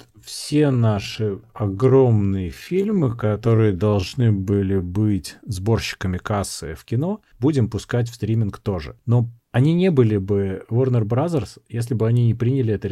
все наши огромные фильмы, которые должны были быть сборщиками кассы в кино, будем пускать в стриминг тоже. Но они не были бы Warner Brothers, если бы они не приняли это